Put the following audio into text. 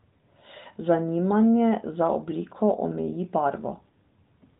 Zanimanje za obliko omeji barvo.